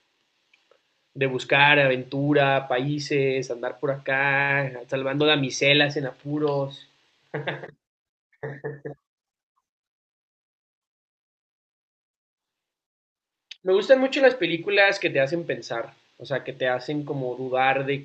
de buscar aventura, países, andar por acá, salvando damiselas en apuros. Me gustan mucho las películas que te hacen pensar, o sea, que te hacen como dudar de